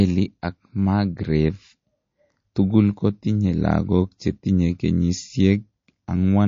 Elly ak Magreth tugul kotinye lagok chetinye kenyisieg angwan